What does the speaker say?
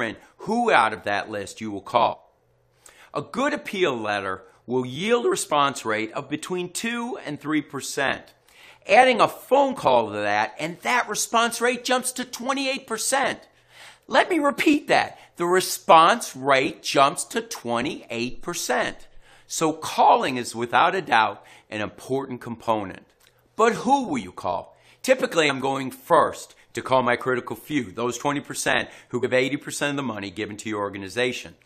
who out of that list you will call. A good appeal letter will yield a response rate of between 2 and 3%. Adding a phone call to that, and that response rate jumps to 28%. Let me repeat that. The response rate jumps to 28%. So calling is without a doubt an important component. But who will you call? Typically, I'm going first to call my critical few, those 20% who give 80% of the money given to your organization.